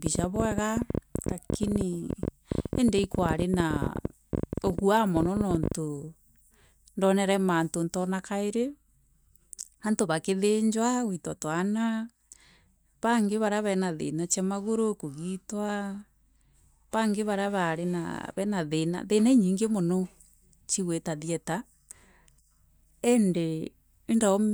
bwega lakini indi ikwari na ugua mono niuntu indoonere mantu ntoona kairi antu bakithinjwa gwifwa fwana bangi baria beena thiina cia maguru kugitwa bangi baria baari na thiina thiina inyinge mono cia gwita theatre indi